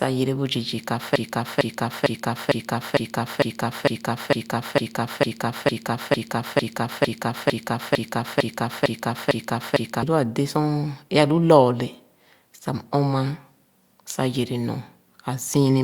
sah yerebu zii zii ka fere. lōa dē sor alu lɔɔre sah m’ɔn māā sah yere nɔ sah a ziini